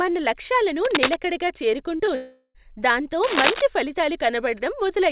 మన లక్ష్యాలను నిలకడగా చేరుకుంటూ దాంతో మంచి ఫలితాలు కనపడటం